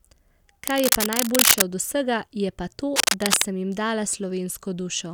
Kar je pa najboljše od vsega, je pa to, da sem jim dala slovensko dušo.